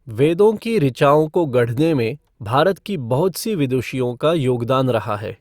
वेदों की ऋचाओं को गढ़ने में भारत की बहुत सी विदुषियों का योगदान रहा है।